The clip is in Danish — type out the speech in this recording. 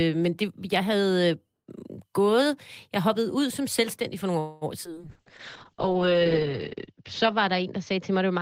men det, jeg havde øh, gået, jeg hoppede ud som selvstændig for nogle år siden. Og øh, så var der en, der sagde til mig, at det er